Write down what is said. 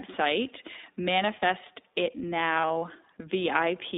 website manifestitnowvip.com.